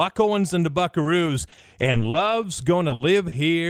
Buck Owens and the Buckaroos, and love's gonna live here